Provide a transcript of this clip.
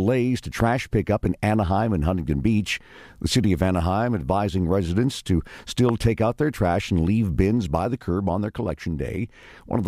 delays to trash pickup in Anaheim and Huntington Beach. The city of Anaheim advising residents to still take out their trash and leave bins by the curb on their collection day. One of the